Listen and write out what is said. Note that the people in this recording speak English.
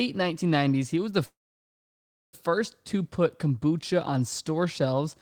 late 1990s, he was the first to put kombucha on store shelves,